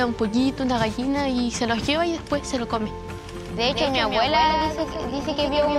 un pollito, una gallina y se los lleva y después se lo come. De hecho, mi abuela dice, dice que vio